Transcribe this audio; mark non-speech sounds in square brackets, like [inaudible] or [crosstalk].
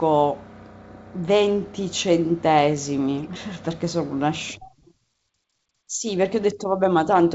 gioco 20 centesimi, [laughs] perché sono una sciocca. Sì, perché ho detto, vabbè, ma tanto